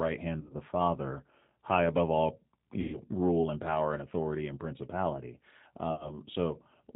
right hand of the Father high above all you rule and power and authority and principality. Um, so